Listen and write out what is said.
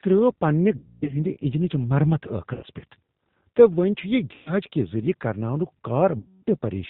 ترٛوو پننہ گاڑ ہنٛدۍ انجنٕچ مرمت ٲخرس پیٹھ، تہٕ وۄنۍ چھ یہ گٔراج کہ ذریعہٕ کرناونک کار بٔڈ